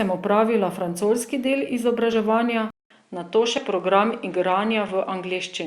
sem opravila francoski del izobraževanja, nato še program igranja v angleščini.